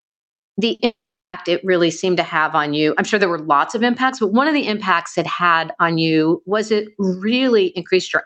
the it really seemed to have on you, I'm sure there were lots of impacts, but one of the impacts it had on you was it really increased your